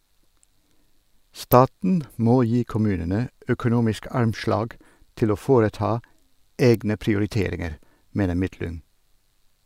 Staten må gi kommunene økonomisk armslag til å foreta egne prioriteringer, mener Midtlyng.